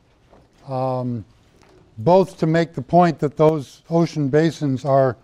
um, both to make the point that those ocean basins are